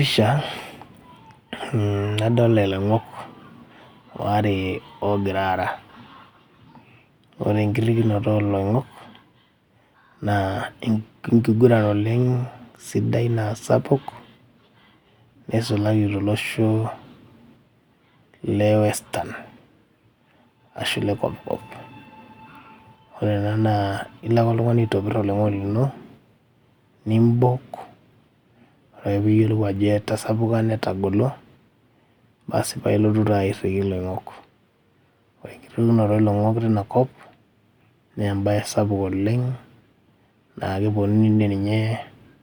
pisha mh nadol iloingok oare ogira aara ore enkirrikinoto oloing'ok naa enkiguran oleng sidai naa sapuk neisulaki tolosho le western ashu le kopkop ore ena naa ilo ake oltung'ani aitopirr oloing'oni lino nimbok ore ake piyiolou ajo etasapuka netagolo basi paa ilotu taa airriki iloing'ok ore enkirrikinoto oloing'ok teina kop nembaye sapuk oleng naa keponu dii ninye